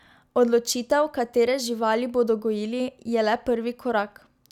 Odločitev, katere živali bodo gojili, je le prvi korak.